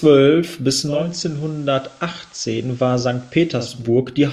bis neunzehnhundertachtzehn war Sankt Petersburg die